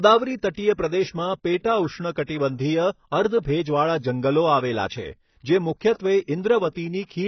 ગોદાવરી તટીય પ્રદેશમાં પેટા ઉષ્ણકટિબંધીય, અર્ધ ભેજવાળા જંગલો આવેલા છે, જે મુખ્યત્વે ઇન્દ્રવતીની